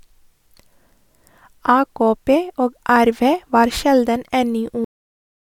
AKP og RV var sjelden enig